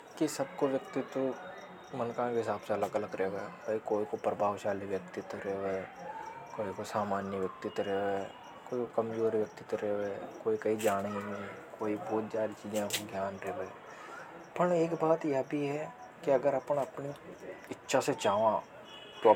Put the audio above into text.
की सबको व्यक्तित मनका के हिसाब से अलग अलग रेवे। कोई को प्रभाव शाली व्यक्तित्व रेवे कोई को सामान्य व्यक्तित्व रेवे। कोई को कमजोर व्यक्तित्व रेवे कोई कई जाने ही नि। कोई ये बहुत सारी चीजा को ज्ञान रेवे। पन एक बात या भी है कि अगर अपन अपनी इच्छा से छावां।